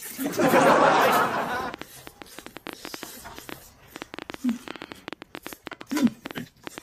嗯嗯，